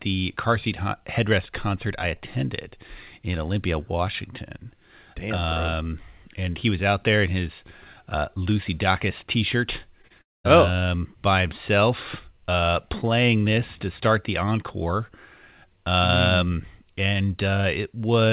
the car seat headrest concert I attended in Olympia, Washington. Damn. Um, and he was out there in his uh, Lucy Dacus T-shirt oh. um, by himself, uh, playing this to start the encore, um, mm. and uh, it